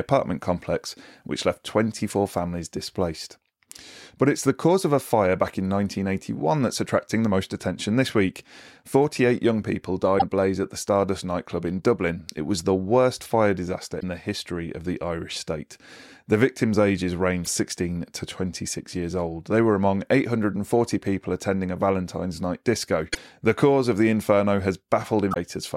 apartment complex, which left 24 families displaced. But it's the cause of a fire back in 1981 that's attracting the most attention this week. 48 young people died a blaze at the Stardust nightclub in Dublin. It was the worst fire disaster in the history of the Irish state. The victims' ages ranged 16 to 26 years old. They were among 840 people attending a Valentine's night disco. The cause of the inferno has baffled investigators for